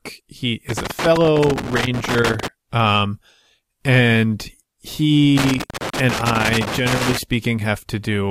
He is a fellow ranger. Um, and he and I, generally speaking, have to do